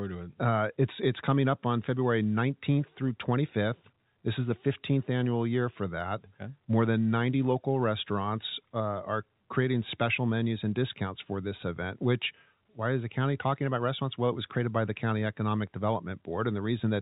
to it. Uh, it's it's coming up on February 19th through 25th. This is the 15th annual year for that. Okay. More than 90 local restaurants uh, are creating special menus and discounts for this event, which why is the county talking about restaurants? Well, it was created by the County Economic Development Board. And the reason that